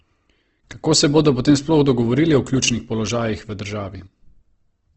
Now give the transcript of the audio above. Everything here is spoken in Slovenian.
Kako se bodo potem sploh dogovorili o ključnih položajih v državi?